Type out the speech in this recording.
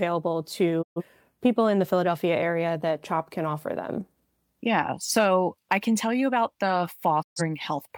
available to people in the Philadelphia area that CHOP can offer them. Yeah. So I can tell you about the Fostering Health